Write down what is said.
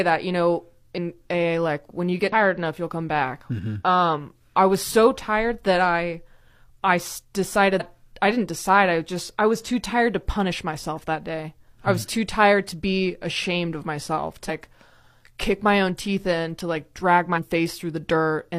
that, you know, in AA like when you get tired enough, you'll come back. Mm-hmm. Um I was so tired that I I decided that I didn't decide. I just I was too tired to punish myself that day. Mm-hmm. I was mm-hmm. too tired to be ashamed of myself to like kick my own teeth in to like drag my own face through the dirt